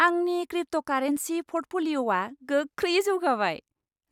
आंनि क्रिप्ट'कारेन्सि प'र्टफलिय'आ गोख्रैयै जौगाबाय,